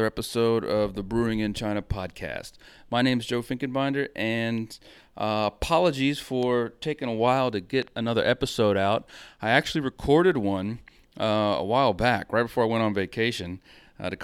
episode of the Brewing in China podcast. My name is Joe Finkenbinder, and uh, apologies for taking a while to get another episode out. I actually recorded one uh, a while back, right before I went on vacation uh, to